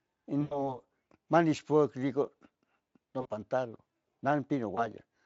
manixpoquilican no pantalon nen pinouaya,